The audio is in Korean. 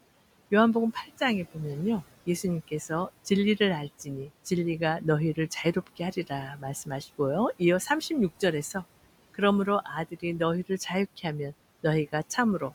요한복음 8장에 보면요. 예수님께서 진리를 알지니 진리가 너희를 자유롭게 하리라 말씀하시고요. 이어 36절에서 그러므로 아들이 너희를 자유케 하면 너희가 참으로